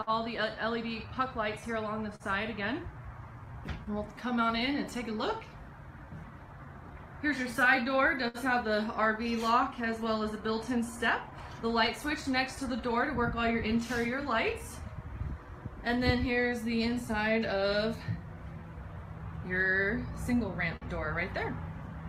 all the uh, LED puck lights here along the side again. We'll come on in and take a look. Here's your side door, does have the RV lock as well as a built-in step. The light switch next to the door to work all your interior lights. And then here's the inside of your single ramp door right there.